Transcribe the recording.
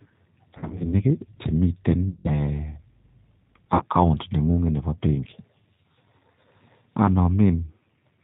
rabinik chemiten account neng'ung'et nebo benki . Anomen